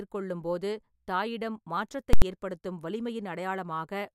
எதிர்கொள்ளும் போது தாயிடம் மாற்றத்தை ஏற்படுத்தும் வலிமையின் அடையாளமாக